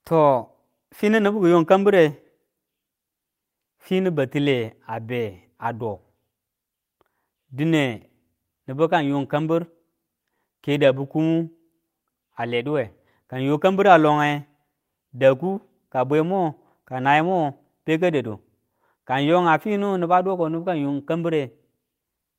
To finu nibu kiyon kambire fini batile a be ado dine nibu kang yong kambir ko dabu kumu a le diwe ka ng yo kambira loge daku ka bwemo ka naye mo beka dadu ka yonga finu niba do ka nibu kang yong kambire